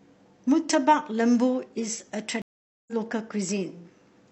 Murtabak Lembu is a traditional local cuisine